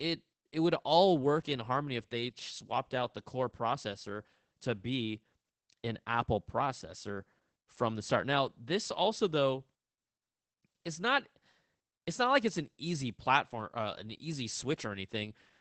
it it would all work in harmony if they swapped out the core processor to be an Apple processor from the start. Now, this also though it's not it's not like it's an easy platform uh, an easy switch or anything.